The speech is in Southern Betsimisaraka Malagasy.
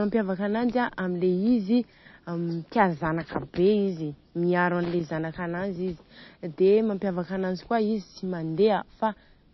mampiavaka ananjy a amin'le izy tia zanaka be izy, miaro an'le zanaka ananjy izy. Dia mampiavaka ananjy koa izy tsy mandeha fa